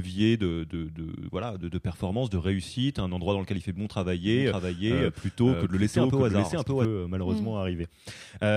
levier de, voilà, de, performance, de réussite, un endroit dans lequel il fait bon travailler, euh, plutôt que de le laisser un peu au hasard, ce qui peut euh, malheureusement mm. arriver.